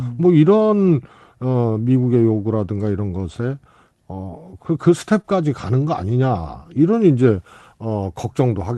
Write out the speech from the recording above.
음. 뭐 이런 어 미국의 요구라든가 이런 것에 어그그 그 스텝까지 가는 거 아니냐. 이런 이제 어, 걱정도 하게